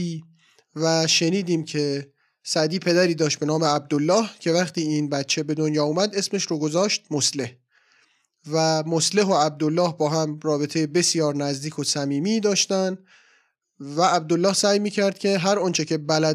و شنیدیم که سعدی پدری داشت به نام عبدالله که وقتی این بچه به دنیا اومد اسمش رو گذاشت مسله و مسله و عبدالله با هم رابطه بسیار نزدیک و صمیمی داشتن و عبدالله سعی میکرد که هر آنچه که بلده